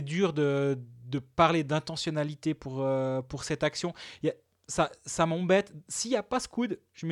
dur de, de parler d'intentionnalité pour, euh, pour cette action. y a, ça, ça m'embête. S'il n'y a pas ce coude, je me